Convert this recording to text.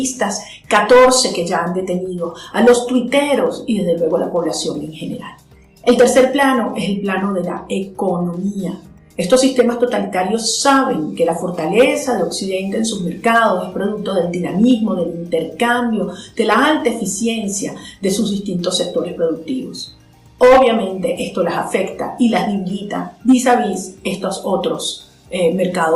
14 que ya han detenido, a los tuiteros y desde luego a la población en general. El tercer plano es el plano de la economía, estos sistemas totalitarios saben que la fortaleza de Occidente en sus mercados es producto del dinamismo, del intercambio, de la alta eficiencia de sus distintos sectores productivos. Obviamente esto las afecta y las debilita vis a vis estos otros eh, mercados